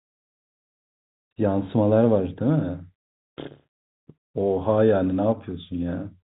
yansımalar var değil mi? Oha yani ne yapıyorsun ya?